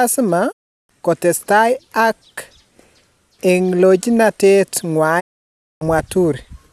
kolasimaa kotesetaai ak eeloojnateet ng'wai," komwaa Turi